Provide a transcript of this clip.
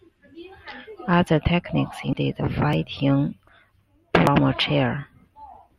Other techniques included fighting bulls from a chair.